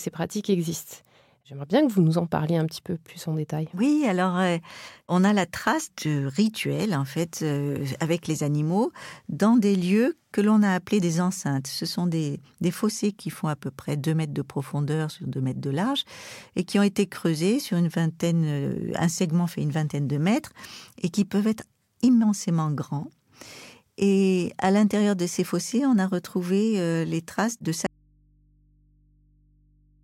ces pratiques existent. J'aimerais bien que vous nous en parliez un petit peu plus en détail. Oui, alors euh, on a la trace de rituels en fait euh, avec les animaux dans des lieux que l'on a appelés des enceintes. Ce sont des, fossés qui font à peu près 2 mètres de profondeur sur 2 mètres de large et qui ont été creusés sur une vingtaine, euh, un segment fait une vingtaine de mètres et qui peuvent être immensément grands. Et à l'intérieur de ces fossés, on a retrouvé les traces de